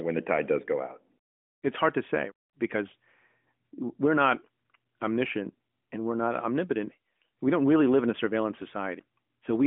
when the tide does go out? It's hard to say because we're not omniscient and we're not omnipotent. We don't really live in a surveillance society. So we